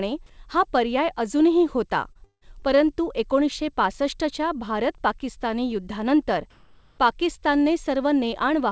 हा पर्याय अजूनही होता, परंतु एकोणीसशे पासष्टच्या भारत पाकिस्तानी युद्धानंतर पाकिस्तानने सर्व नेआण